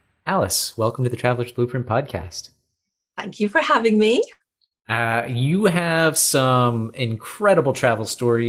Alice, welcome to the Traveler's Blueprint podcast. Thank you for having me. Uh, you have some incredible travel stories,